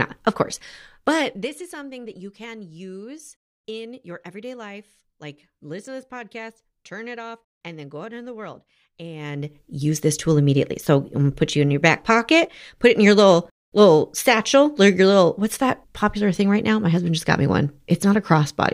not, of course. But this is something that you can use in your everyday life, like listen to this podcast, turn it off, and then go out into the world and use this tool immediately. So I'm gonna put you in your back pocket, put it in your little little satchel, like your little, what's that popular thing right now? My husband just got me one. It's not a crossbody.